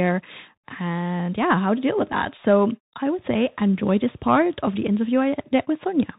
and yeah how to deal with that so i would say enjoy this part of the interview i did with sonia